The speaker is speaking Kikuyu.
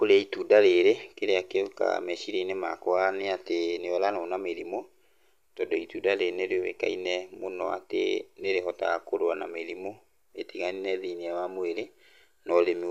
ekũrĩa itunda rĩrĩ, kĩrĩa gĩukaga meciria-inĩ nĩ atĩ, nĩ oranwo na mĩrimũ tondũ itunda rĩrĩ nĩ rĩũĩkaine mũno atĩ nĩ rĩhotaga kũrũa na mĩrimũ ĩtigane thĩinĩ wa mwĩrĩ. Na ũrĩmi